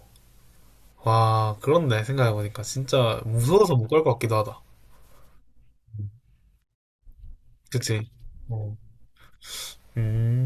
와, 그렇네. 생각해보니까. 진짜 무서워서 못 갈 것 같기도 하다. 그치? 어. 음.